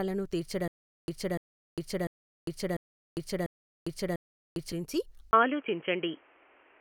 తీర్చచడంలో గురించి ఆలోచించండి.